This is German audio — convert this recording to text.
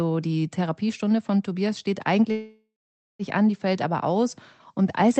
die Therapiestunde von Tobias steht eigentlich an, die fällt aber aus. Und als